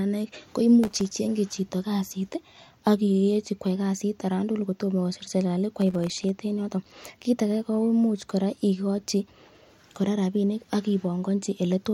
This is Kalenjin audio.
ineii ko imuch ichengyi chito kasit ak ilenchi koyai kasit olaan tukul yoon tomo kosir serikali koyai boishet en yoton, kiit akee kora koimuch ikochi kora rabinik ak ibong'onchi eleetot